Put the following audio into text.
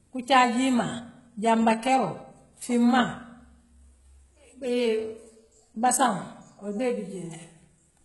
kuciaa diimaa jamba keroo fiŋmaa bassann wool bee bi jeele.